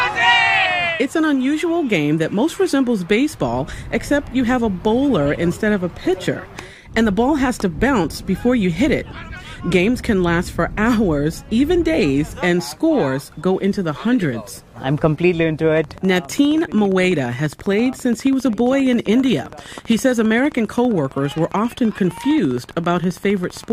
It's an unusual game that most resembles baseball, except you have a bowler instead of a pitcher, and the ball has to bounce before you hit it. Games can last for hours, even days, and scores go into the hundreds. I'm completely into it. Natin Moeda has played since he was a boy in India. He says American coworkers were often confused about his favorite